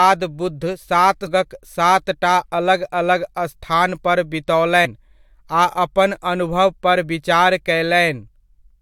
बाद बुद्ध सात लगक सातटा अलग अलग स्थान पर बितओलनि आ अपन अनुभव पर विचार कयलनि।